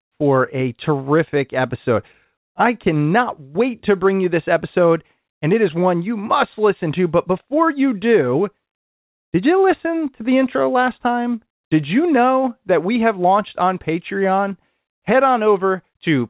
for a terrific episode. I cannot wait to bring you this episode, and it is one you must listen to. But before you do, did you listen to the intro last time? Did you know that we have launched on Patreon? Head on over to